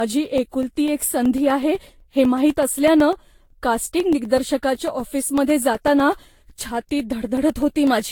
माझी एकुलती एक संधी आहे हे माहित असल्यानं कास्टिंग दिग्दर्शकाच्या ऑफिसमध्ये जाताना छाती धडधडत होती माझी.